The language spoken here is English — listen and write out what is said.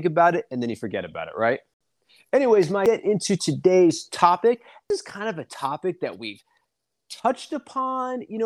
about it, and then you forget about it, right? Anyways, Mike, get into today's topic. is kind of a topic that we've touched upon, you know,